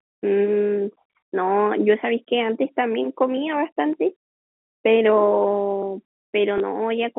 Mm, no, yo sabéis que antes también comía bastante pero, pero no, ya